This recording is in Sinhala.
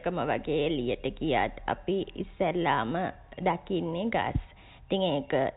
වගේ එළියට ගියත් අපි ඉස්සෙල්ලාම දකින්නේ ගස්. ඉතින් ඒක